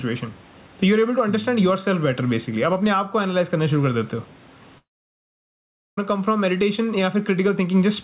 situation तो are able to understand your self better basically आप अपने आप को एनालाइज करना शुरू कर देते हो कम फ्रॉम मेडिटेशन या फिर क्रिटिकल थिंकिंग जस्ट